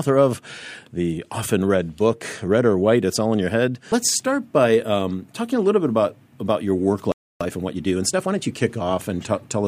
author of the often read book, Red or White, It's All in Your Head. Let's start by um, talking a little bit about about your work life and what you do. And Steph, why don't you kick off and t- tell